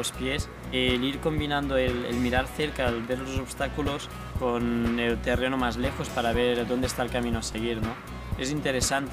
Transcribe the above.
los pies. El ir combinando el, mirar cerca, el ver los obstáculos con el terreno más lejos para ver dónde está el camino a seguir, ¿no? Es interesante